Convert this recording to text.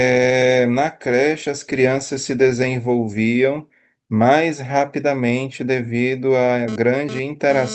é, na creche as crianças se desenvolviam mais rapidamente devido à grande interação